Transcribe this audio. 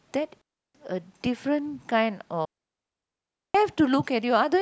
that a different kind of have to look at you otherwise